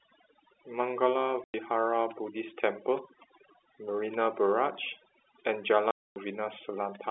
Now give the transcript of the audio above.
Mangala Vihara Buddhist Temple Marina Barrage and Jalan Novena Selatan